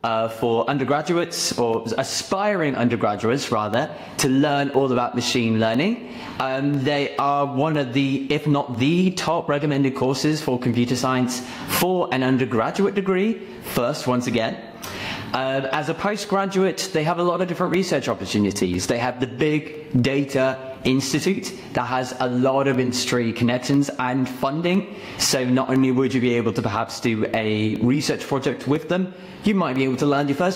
uh, for undergraduates or aspiring undergraduates rather to learn all about machine learning. Um, they are one of the, if not the top recommended courses for computer science for an undergraduate degree, first once again. Uh, as a postgraduate, they have a lot of different research opportunities. They have the Big Data Institute that has a lot of industry connections and funding. So not only would you be able to perhaps do a research project with them, you might be able to land your first